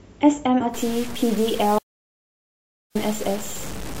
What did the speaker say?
S M R T P D L M S S